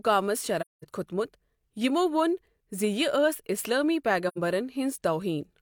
حکامَس شرارَت کھوٚتمُت یمو ووٚن زِ یہِ ٲس اسلٲمی پیغمبرن ہٕنٛز توہین۔